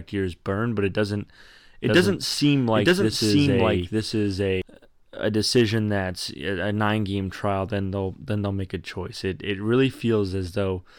year is burned. But it doesn't it doesn't seem like this is a a decision that's a nine game trial, then they'll then they'll make a choice. It it really feels as though